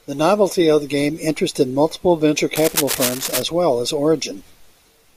The novelty of the game interested multiple venture capital firms as well as Origin.